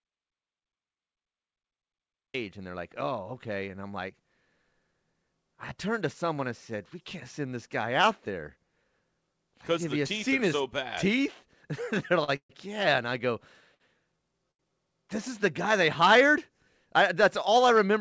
stage." And they're like, "Oh, okay," and I'm like, I turned to someone and said, "We can't send this guy out there." Because the teeth seen his so bad. Teeth? They're like, yeah. And I go, this is the guy they hired? I, that's all I remember